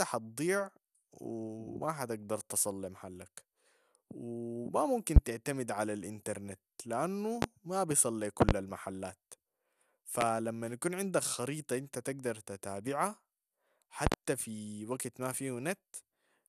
حتضيع و ما حتقدر تصلي لي محلك و ما ممكن تعتمد على الانترنت، لانو ما بيصلي لي كل المحلات، فلما يكون عندك خريطة انت تقدر تتابعها حتى في وقت ما فيهو نت